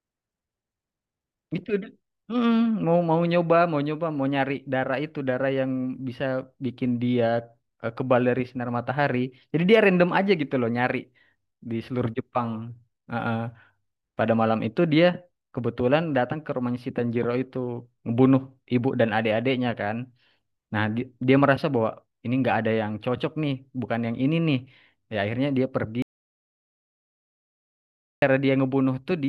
Itu dia. Mm, mau mau nyoba, mau nyoba, mau nyari darah itu, darah yang bisa bikin dia eh, kebal dari sinar matahari. Jadi dia random aja gitu loh nyari di seluruh Jepang. Heeh. Pada malam itu dia kebetulan datang ke rumahnya si Tanjiro itu ngebunuh ibu dan adik-adiknya kan. Nah, di- dia merasa bahwa ini nggak ada yang cocok nih, bukan yang ini nih. Ya akhirnya dia pergi. cara dia ngebunuh tuh